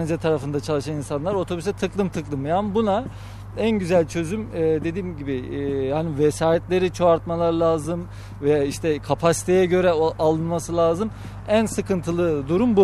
tarafında çalışan insanlar otobüse tıklım tıklım yani buna en güzel çözüm e, dediğim gibi e, hani vesayetleri çoğaltmalar lazım ve işte kapasiteye göre alınması lazım. En sıkıntılı durum